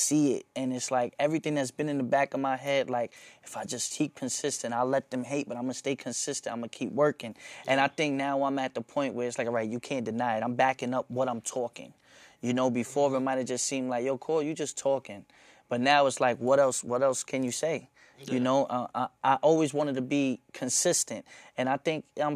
see it and it's like everything that's been in the back of my head, like if I just keep consistent, I'll let them hate, but I'm gonna stay consistent, I'm gonna keep working. And I think now I'm at the point where it's like, all right, you can't deny it. I'm backing up what I'm talking. You know, before it might have just seemed like, yo, Cole, you just talking. But now it's like, what else, what else can you say? Yeah. You know, uh, I, I always wanted to be consistent. And I think I'm